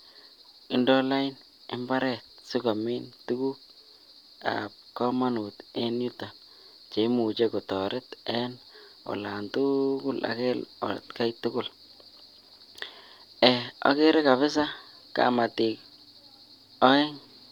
indoo lain imbaret sikomin tukukab komonut en yuton cheimuche kotoret en olantukul ak en atkai tukul, Um okere kabisaa kamatik oeng